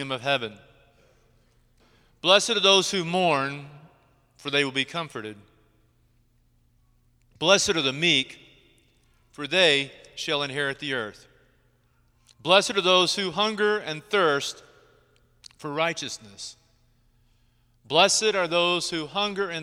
of heaven. Blessed are those who mourn, for they will be comforted. Blessed are the meek, for they shall inherit the earth. Blessed are those who hunger and thirst for righteousness. Blessed are those who hunger and